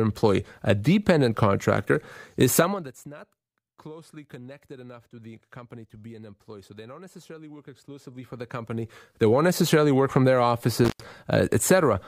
employee. A dependent contractor is someone that's not closely connected enough to the company to be an employee. So they don't necessarily work exclusively for the company. They won't necessarily work from their offices, uh, etc.